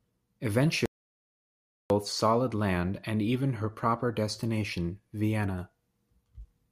Eventually both solid land and even her proper destination, Vienna.